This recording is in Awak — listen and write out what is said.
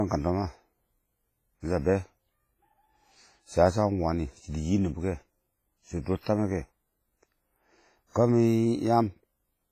ngals kanteɔma mɪ sha bɛ shiyasa iɪng wani shidɔ yɪ nibɔ, shidɔ dʊr tamɛ kɛ kamɪ lang yaam